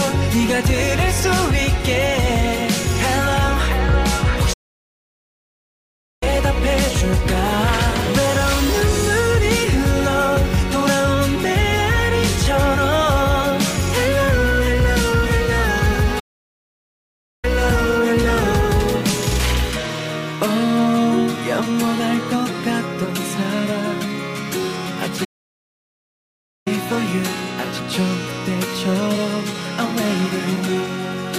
네가 들을 수 있게 Hello 대답해 줄까 외로운 눈물이 흘러 돌아온 메아리처럼 Hello Hello Hello Hello Hello Oh 영원할 것 같던 사랑 I dream pray for you 아직 좀 때처럼 I'm waiting